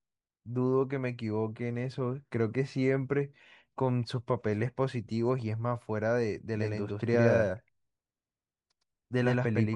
Dudo que me equivoque en eso. Creo que siempre con sus papeles positivos y es más fuera de, de la industria de las películas,